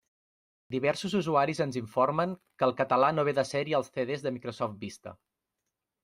Diversos usuaris ens informen que el català no ve de sèrie als CD de Microsoft Vista.